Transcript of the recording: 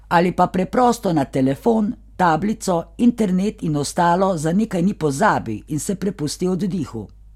Ali pa preprosto na telefon, tablico, internet in ostalo za nekaj dni pozabi in se prepusti oddihu.